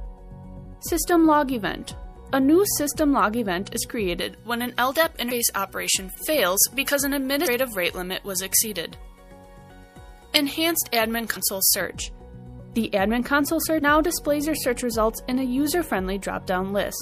System log event. A new system log event is created when an LDAP interface operation fails because an administrative rate limit was exceeded. Enhanced Admin Console Search The Admin Console search now displays your search results in a user-friendly drop-down list.